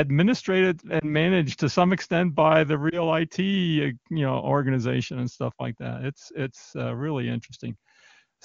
administrated and managed to some extent by the real IT uh, you know organization and stuff like that. It's it's uh, really interesting.